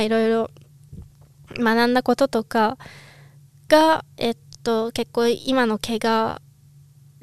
あ、いろいろ学んだこととかが、えっと、結構今の怪我